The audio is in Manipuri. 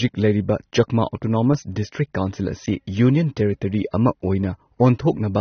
ꯍꯧꯖꯤꯛ ꯂꯩꯔꯤꯕ ꯆꯛꯃꯥ ꯑꯣꯇꯣꯅꯣꯃꯁ ꯗꯤꯁꯇ꯭ꯔꯤꯛ ꯀꯥꯎꯟꯁꯤꯜ ꯑꯁꯤ ꯌꯨꯅꯤꯌꯟ ꯇꯦꯔꯤꯇꯔꯤ ꯑꯃ ꯑꯣꯏꯅ ꯑꯣꯟꯊꯣꯛꯅꯕ